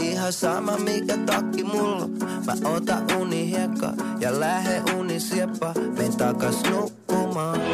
ihan sama mikä takki mulla Mä ota hiekka ja lähe uni sieppa, Meen takas nukkumaan